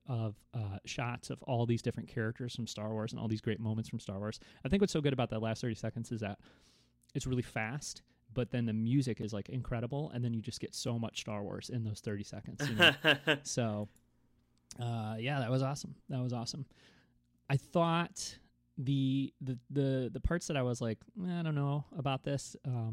of uh, shots of all these different characters from star wars and all these great moments from star wars i think what's so good about that last 30 seconds is that it's really fast but then the music is like incredible and then you just get so much star wars in those 30 seconds you know? so uh, yeah that was awesome that was awesome i thought the the the, the parts that i was like eh, i don't know about this um,